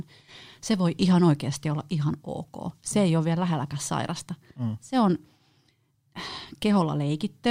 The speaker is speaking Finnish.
Se voi ihan oikeasti olla ihan ok. Se ei ole vielä lähelläkään sairasta. Mm. Se on – keholla leikittelyä,